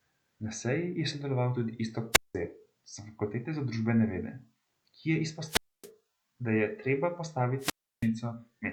Na seji je sodeloval tudi Iztok Prezelj s fakultete za družbene vede, ki je izpostavil, da je treba postaviti ločnico